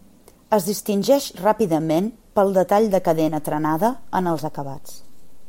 Es distingeix ràpidament pel detall de cadena trenada en els acabats.